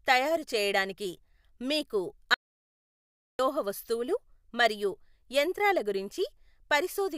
తయారు చేయడానికి మీకు లోహవస్తువులు మరియు యంత్రాల గురించి